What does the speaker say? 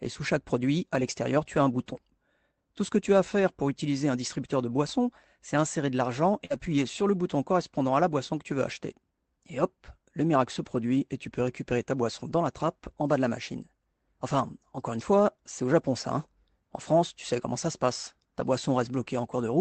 Et sous chaque produit, à l'extérieur, tu as un bouton. Tout ce que tu as à faire pour utiliser un distributeur de boissons, c'est insérer de l'argent et appuyer sur le bouton correspondant à la boisson que tu veux acheter. Et hop, le miracle se produit et tu peux récupérer ta boisson dans la trappe en bas de la machine. Enfin, encore une fois, c'est au Japon ça. Hein. en France, tu sais comment ça se passe. Ta boisson reste bloquée en cours de